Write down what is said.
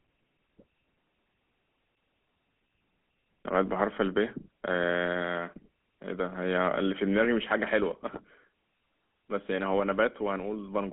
جماد بحرف الب آه ايه ده هي اللي في دماغي مش حاجة حلوة بس يعني هو نبات وهنقول بانجو